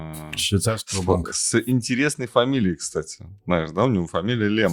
швейцарского банка с интересной фамилией, кстати, знаешь, да, у него фамилия Лемон.